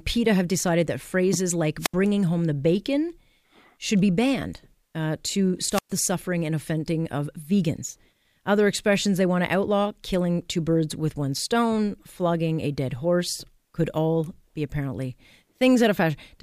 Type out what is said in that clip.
PETA have decided that phrases like bringing home the bacon should be banned uh, to stop the suffering and offending of vegans. Other expressions they want to outlaw killing two birds with one stone, flogging a dead horse could all be apparently things out of fashion.